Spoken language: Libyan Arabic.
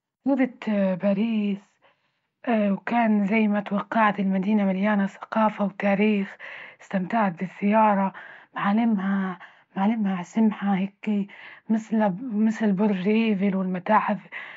زرت باريس، وكان زي ما توقعت، المدينة مليانة ثقافة وتاريخ إستمتعت بالسيارة معلمها- معلمها سمحة هيكي مثل_ مثل برج إيفل والمتاحف